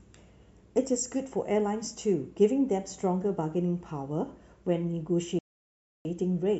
it is good for airlines too giving them stronger bargaining power when negotiating